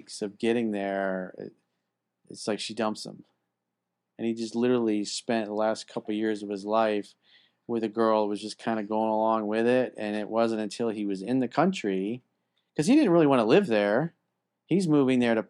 of getting there, it's like she dumps him and he just literally spent the last couple years of his life with a girl was just kind of going along with it and it wasn't until he was in the country because he didn't really want to live there he's moving there to